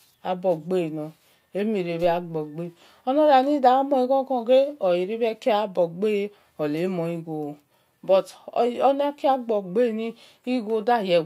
abogbe nor emirebhe abogbe enoria ni da mue gho-gho gbe o leribhe ke abo gbe omue gbo but ono khi abo-gbeni igho gha ki-ye-va